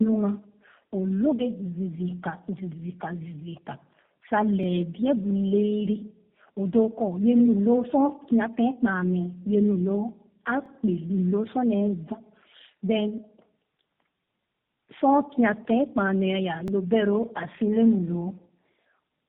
log ga o log ken zii zii ka zii zii ka zii zii ka sa lɛh bie bu lɛɛrɛ o doo kɔ ye nyloon sor o kia ateen kpa nee ye nyloo a kpe nuloo sor nee da then sor o kua teen kpa nee aya lo beloo a su le nuloo